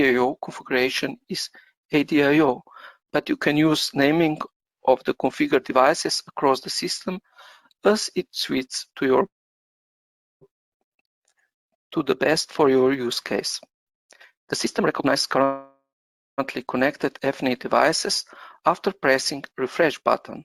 ADIO configuration is ADIO, but you can use naming of the configured devices across the system as it suits to your to the best for your use case. The system recognizes currently connected FNET devices after pressing refresh button.